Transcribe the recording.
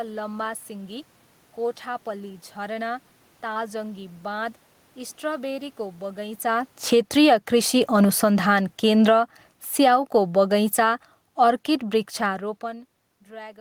लम्मासिङ्गी, कोठापल्ली झरना, ताजङ्गी बाँध, स्ट्रबेरीको बगैँचा, क्षेत्रीय कृषि अनुसन्धान केन्द्र, स्याउको बगैँचा, अर्किड वृक्षारोपण, ड्र्यागन